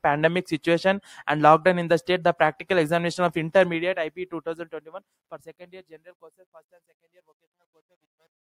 pandemic situation and lockdown in the state the practical examination of intermediate IP 2021 for second year general courses, first and second year vocational courses, which were